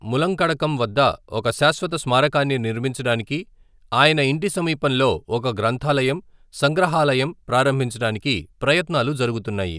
ములంకడకం వద్ద ఒక శాశ్వత స్మారకాన్ని నిర్మించడానికి, ఆయన ఇంటి సమీపంలో ఒక గ్రంథాలయం, సంగ్రహాలయం ప్రారంభించడానికి ప్రయత్నాలు జరుగుతున్నాయి.